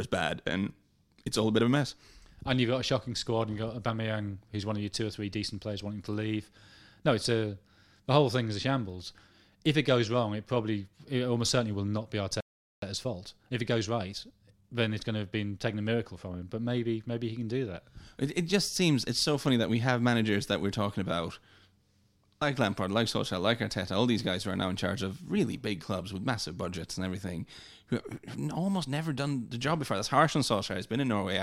is bad, and it's all a bit of a mess. And you've got a shocking squad, and you've got Aubameyang, who's one of your two or three decent players wanting to leave. No, it's a the whole thing is a shambles. If it goes wrong, it probably, it almost certainly will not be Arteta's fault. If it goes right, then it's going to have been taking a miracle from him. But maybe maybe he can do that. It, it just seems it's so funny that we have managers that we're talking about, like Lampard, like Solskjaer, like Arteta. All these guys who are now in charge of really big clubs with massive budgets and everything, who almost never done the job before. That's harsh on Solskjaer. He's been in Norway, I